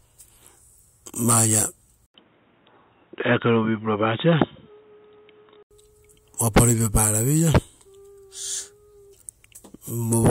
oiso ra vaia ekerovi purapasa, opa ruipapa raveira, ekero vi pura pasa. Opa ruipapa ravei ra, vovoki